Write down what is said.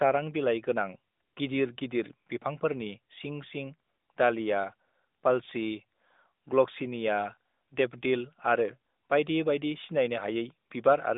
जारां बिलाइ गोनां गिदिर गिदिर बिफाफोरनि सिं सिं दालिया पालसि ग्लगसिनिया देपदिलआरो बाइदि बाइदि सिनाइनो हायै बिबार